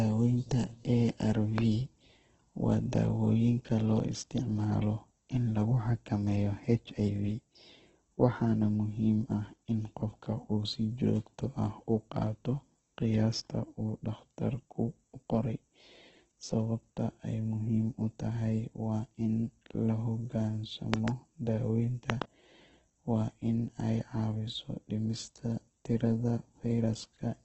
Daawaynta ARV waa dawooyinka loo isticmaalo in lagu xakameeyo HIV, waxaana muhiim ah in qofka uu si joogto ah u qaato qiyaasta uu dhakhtarku u qoray. Sababta ay muhiim u tahay in la hoggaansamo daawaynta waa in ay caawiso dhimista tirada fayraska